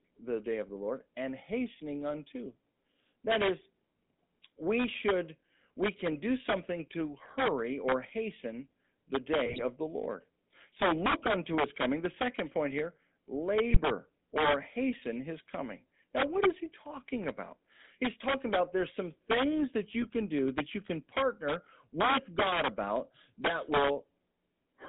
the day of the Lord and hastening unto. That is we should we can do something to hurry or hasten the day of the Lord. So look unto his coming. The second point here, labor or hasten his coming. Now, what is he talking about? He's talking about there's some things that you can do that you can partner with God about that will